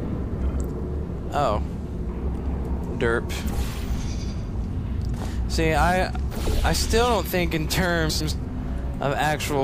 Oh. Derp. See, I... I still don't think in terms of actual